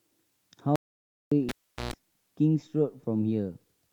how away King's Road from here